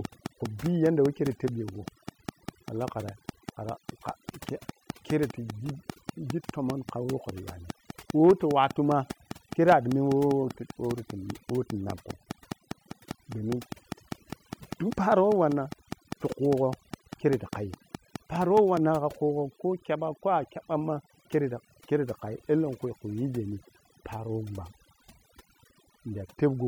khu bii yanda woh kerrei tebge gho wallahi khara-khara kirrei ti ji ji tomon kha weh khara yuwani woh ti wattu mah kerrei a’ri men woh ti woka wohbti nabgho mah domin duk paro weh wanna tu khugho kerrei ta khaii paro woh wanna tah khugo woh kyaɓa ko a'kyaba’m ma kerrei tah-kerrei tah khaii ellenchui khu yijeni paro who ɓang nida tebgho